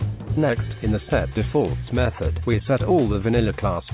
Next, in the set defaults method, we set all the vanilla class